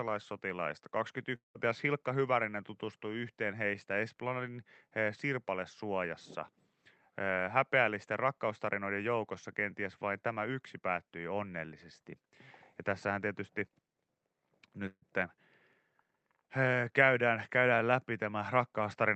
saksalaissotilaista. 21-vuotias Hilkka Hyvärinen tutustui yhteen heistä Esplanadin suojassa. Häpeällisten rakkaustarinoiden joukossa kenties vain tämä yksi päättyi onnellisesti. Ja tässähän tietysti nyt sitten käydään, käydään läpi tämä rakkaustarina